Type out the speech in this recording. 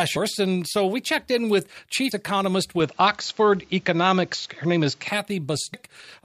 recession, course, and so we checked in with chief economist with Oxford Economics. Her name is Kathy Bostjancic.